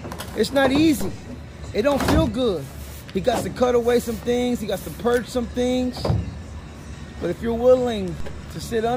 it's not easy. It don't feel good. He got to cut away some things. He got to purge some things. But if you're willing to sit